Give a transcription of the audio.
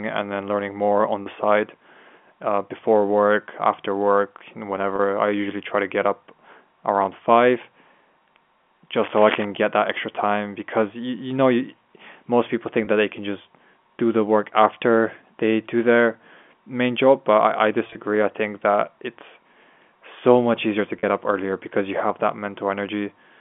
and then learning more on the side uh, before work, after work, and whenever. I usually try to get up around 5 just so I can get that extra time because you, you know you, most people think that they can just do the work after they do their main job but I, I disagree I think that it's so much easier to get up earlier because you have that mental energy